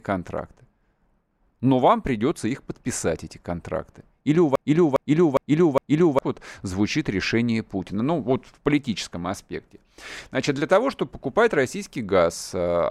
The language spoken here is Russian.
контракта но вам придется их подписать, эти контракты. Или у вас вот звучит решение Путина. Ну, вот в политическом аспекте. Значит, для того, чтобы покупать российский газ, э,